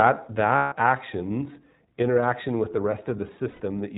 that that actions interaction with the rest of the system that you